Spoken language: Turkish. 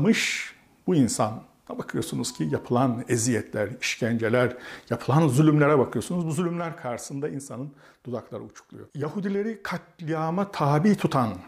adamış bu insan. Bakıyorsunuz ki yapılan eziyetler, işkenceler, yapılan zulümlere bakıyorsunuz. Bu zulümler karşısında insanın dudakları uçukluyor. Yahudileri katliama tabi tutan